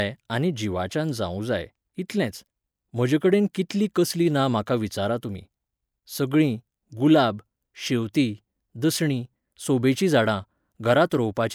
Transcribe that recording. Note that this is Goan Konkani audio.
आनी जिवाच्यान जावूं जाय, इतलेंच, म्हजेकडेन कितलीं कसलीं ना म्हाका विचारा तुमी. सगळीं, गुलाब, शेंवतीं, दसणी, सोबेची झाडां, घरांत रोंवपाचीं